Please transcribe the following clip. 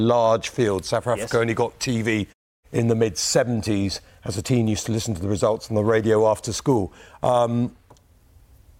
large fields. South Africa yes. only got TV in the mid 70s. As a teen, used to listen to the results on the radio after school. Um,